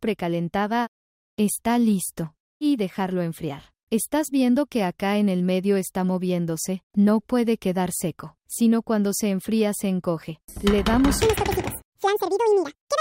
precalentada, está listo. Y dejarlo enfriar. Estás viendo que acá en el medio está moviéndose, no puede quedar seco, sino cuando se enfría se encoge. Le damos unos toquecitos. Flan servido y mira. Queda